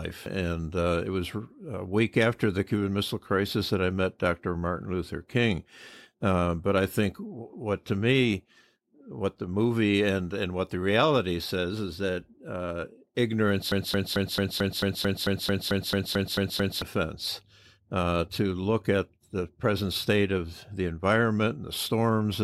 life. And uh, it was a week after the Cuban Missile Crisis that I met Dr. Martin Luther King. Uh, but I think what to me, what the movie and, and what the reality says is that uh, ignorance defense. Uh, to look at the present state of the environment and the storms